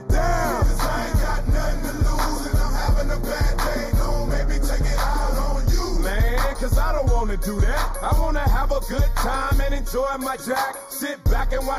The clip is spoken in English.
cause I don't wanna do that. I wanna have a good time and enjoy my jack. Sit back and watch